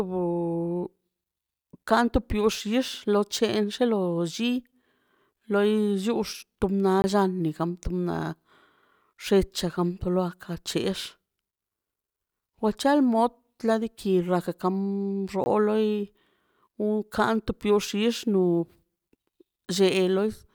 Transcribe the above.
tobo kanto pudrdox xio chen xelo lli loi lluchrt nallan ni kampto na xecha kampto nua ka chex wachel mod tladikir raka kam xoloi unkanto pioxix no o lle loi